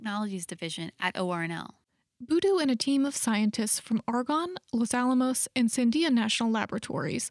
Technologies Division at ORNL. Budhu and a team of scientists from Argonne, Los Alamos, and Sandia National Laboratories